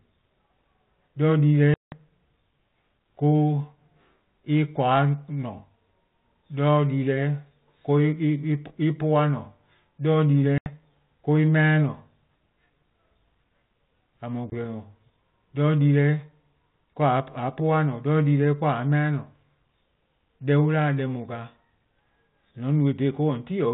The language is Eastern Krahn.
'de di-deh-' en :korn-a :ne, 'de di-deh-' 'de en 'puh-a :ne, 'de di-deh-' 'de en 'meh-a :ne, :a :mor :gwlor-nyor+ 'de dii-deh-' 'de a 'puh-a :ne, 'de dii-deh-' 'de a 'meh-a :ne. Deh on ;da-a deh :daa :mor :on no-eh dha :daa 'de :on 'ye 'ti-dih 'o :mor :on